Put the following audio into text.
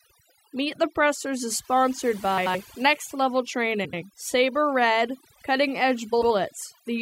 Meet the Pressers is sponsored by Next Level Training, Sabre Red, Cutting Edge Bullets, the